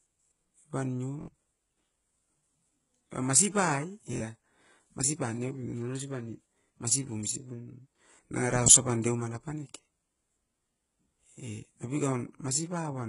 apan nio a masi pai, era masipa niop imiun masipan, masipum isi pun. Nanga era osa pan deuman apaneke. E apikaun masi pauan